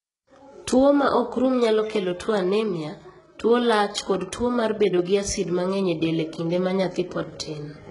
Tuwo ma ok rum nyalo kelo tuo anemia, tuo lach kod tuo mar bedo gi asid mang'eny e del e kinde ma nyathi pod tin.